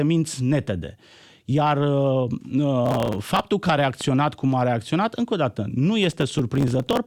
minți netede. Iar uh, uh, faptul că a reacționat cum a reacționat, încă o dată, nu este surprinzător